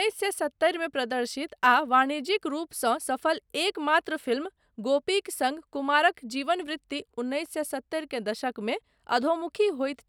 सए सत्तरिमे प्रदर्शित आ वाणिज्यिक रूपसँ सफल एकमात्र फिल्म 'गोपी'क सङ्ग कुमारक जीवन वृत्ति उन्नैस सए सत्तरि के दशकमे अधोमुखी होइत